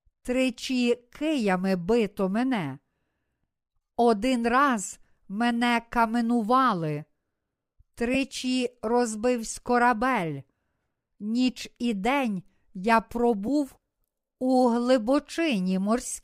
Тричі киями бито мене. Один раз мене каменували тричі розбивсь корабель. Ніч і день я пробув у глибочині морській.